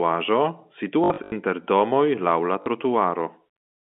situas inter domoj laŭ la trotuaro.